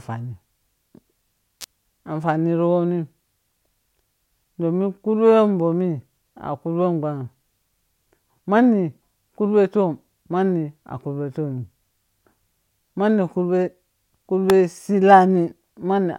amfanim, anfaniro wamnim domin kurbe who bhomi a karbei wo bhaghim mani karbe tom mani a kurbe tomim mani kuribs kuribs lani an